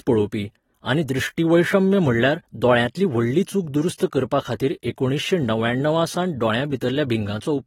पळोवपी, आनी दृष्टिवैषम्य, म्हटल्यार दोळ्यांतली व्हडली चूक दुरुस्त करपाखातीर एकोणिशें णव्याणवासावन दोळ्यांभितरल्या भिंगांचो उपेग